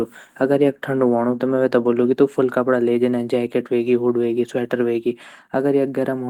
और मे दगड़िया सभी शामिल वोला और पहाड़ी रीति रिवाजू ग मुताबित वोलू वेमा सभी ल्वोग अपरू मिली जुलिके हंसी मज़ाक़ करी के अपरू